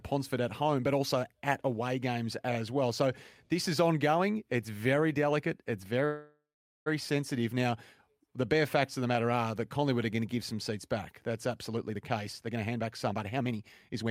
Ponsford at home, but also at away games as well. So this is ongoing. It's very delicate. It's very sensitive. Now, the bare facts of the matter are that Collingwood are going to give some seats back. That's absolutely the case. They're going to hand back some, but how many is where